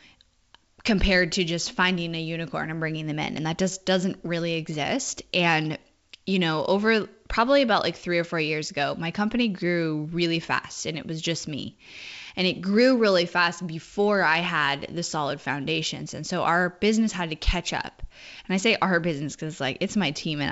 compared to just finding a unicorn and bringing them in. And that just doesn't really exist. And, you know, over probably about like three or four years ago, my company grew really fast and it was just me. And it grew really fast before I had the solid foundations. And so our business had to catch up. And I say our business because, like, it's my team and